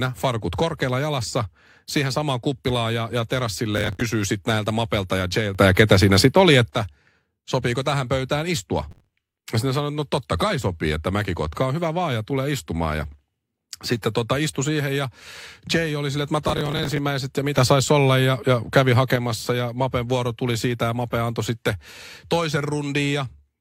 farkut korkealla jalassa siihen samaan kuppilaan ja, ja terassille ja kysyy sitten näiltä Mapelta ja Jailta ja ketä siinä sitten oli, että sopiiko tähän pöytään istua. Ja sitten sanoin, no totta kai sopii, että mäkikotka on hyvä vaan ja tulee istumaan. Ja sitten tota, istu siihen ja Jay oli sille että mä tarjoan ensimmäiset ja mitä saisi olla ja, ja kävi hakemassa ja Mapen vuoro tuli siitä ja Mape antoi sitten toisen rundin ja